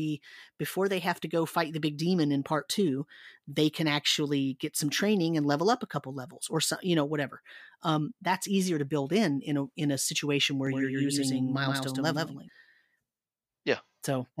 before they have to go fight the big demon in part 2. They can actually get some training and level up a couple levels or some, you know, whatever. Um, that's easier to build in in a in a situation where you're using milestone leveling. Yeah. So,